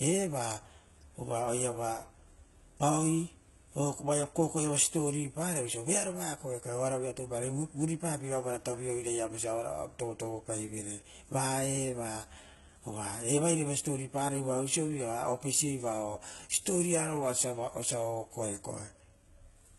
koekoe, eva oiava koekoe ia siposipo pavoi oisio vearuva koekoe ari vuri papeira ovarata vuia oiraiava vosia oaravu torotovo paivere uva eira eriaiava siposipo pavoi, uva oisio vira opesiei va siposipoa rutu osia oia koekoe.